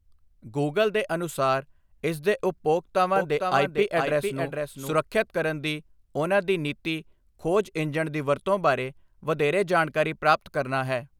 Google ਦੇ ਅਨੁਸਾਰ, ਇਸਦੇ ਉਪਭੋਗਤਾਵਾਂ ਦੇ ਆਈਪੀ ਐਡਰੈੱਸ ਨੂੰ ਸੁਰੱਖਿਅਤ ਕਰਨ ਦੀ ਉਨ੍ਹਾਂ ਦੀ ਨੀਤੀ ਖੋਜ ਇੰਜਣ ਦੀ ਵਰਤੋਂ ਬਾਰੇ ਵਧੇਰੇ ਜਾਣਕਾਰੀ ਪ੍ਰਾਪਤ ਕਰਨਾ ਹੈ।